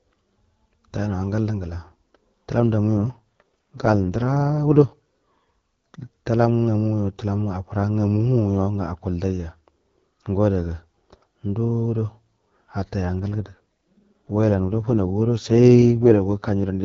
tai nau han gal l ungula tulam da mu yo gal ndu rra gudo talam nga mu ngu wa da ga ndu do attai angwll gadu wulan do funa gu was ai wela guwa gudu wulan